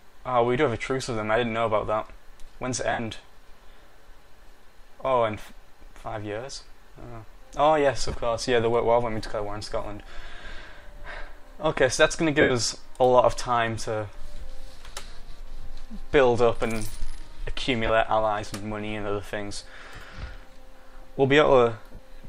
oh, we do have a truce with them. I didn't know about that. When's it end? Oh, in five years? Oh. oh. yes, of course. Yeah, they work well when we declare war in Scotland. Okay, so that's going to give us a lot of time to build up and accumulate allies and money and other things. We'll be able to